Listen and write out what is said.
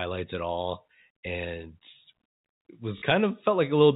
highlights at all, and was kind of felt like a little